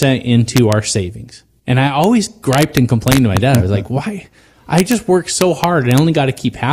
into our savings. And I always griped and complained to my dad. I was like, why? I just worked so hard and I only got to keep half